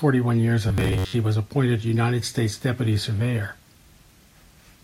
forty-one years of age he was appointed United States deputy surveyor.